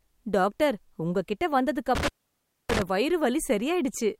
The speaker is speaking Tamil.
டாக்டர் உங்க கிட்ட வந்ததுக்கு வயிறு வலி சரியாயிடுச்சு.